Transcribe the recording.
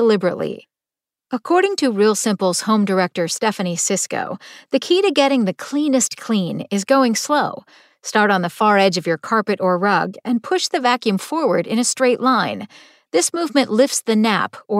deliberately. According to Real Simple's home director Stephanie Sisco, the key to getting the cleanest clean is going slow. Start on the far edge of your carpet or rug and push the vacuum forward in a straight line. This movement lifts the nap, or